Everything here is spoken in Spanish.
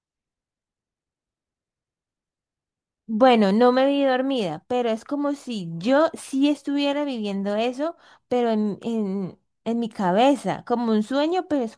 Bueno, no me vi dormida, pero es como si yo sí estuviera viviendo eso, pero en, en, en mi cabeza, como un sueño, pero es